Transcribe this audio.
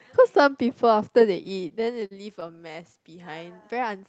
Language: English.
cause some people after they eat then they leave a mess behind very